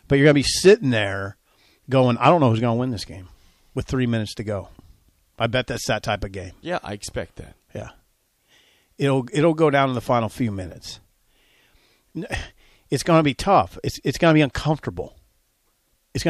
but you're going to be sitting there, going, I don't know who's going to win this game with three minutes to go. I bet that's that type of game. Yeah, I expect that. Yeah, it'll it'll go down in the final few minutes. It's going to be tough. It's it's going to be uncomfortable. It's going